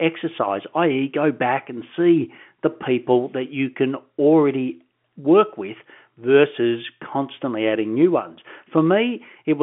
exercise, i.e., go back and see the people that you can already work with versus constantly adding new ones. For me, it